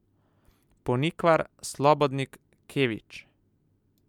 Ponikvar, Slobodnik, Kević.